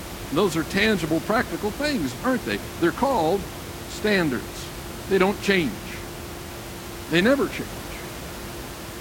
Those are tangible, practical things, aren't they? They're called standards. They don't change, they never change.